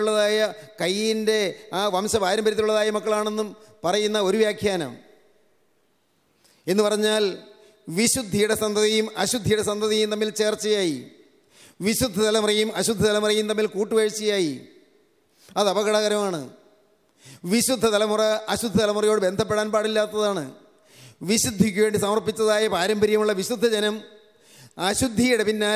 കയ്യീൻ്റെ ആ പാരമ്പര്യത്തിലുള്ളതായ മക്കളാണെന്നും പറയുന്ന ഒരു വ്യാഖ്യാനം എന്ന് പറഞ്ഞാൽ വിശുദ്ധിയുടെ സന്തതിയും അശുദ്ധിയുടെ സന്തതിയും തമ്മിൽ ചേർച്ചയായി വിശുദ്ധ തലമുറയും അശുദ്ധ തലമുറയും തമ്മിൽ കൂട്ടുവീഴ്ചയായി അത് അപകടകരമാണ് വിശുദ്ധ തലമുറ അശുദ്ധ തലമുറയോട് ബന്ധപ്പെടാൻ പാടില്ലാത്തതാണ് വിശുദ്ധിക്ക് വേണ്ടി സമർപ്പിച്ചതായ പാരമ്പര്യമുള്ള വിശുദ്ധ ജനം അശുദ്ധിയുടെ പിന്നാലെ